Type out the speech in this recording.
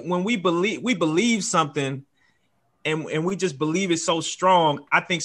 when we believe we believe something and, and we just believe it so strong, I think